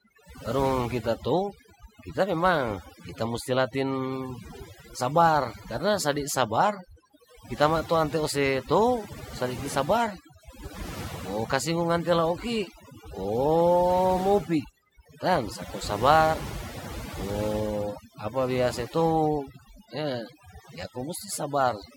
Torong kita tou kita nemang kita musti latin sabar, karna sadi' sabar kitama' toante osei tou sadiki sabar. ko kasinggu antela oki koo mupi' tan sako sabar ko apa wiase tou he'e ya ko musti sabar